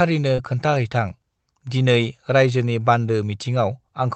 खोन्था हैथां दिनै रायजोनि बान्दो मिथिङाव आंखौ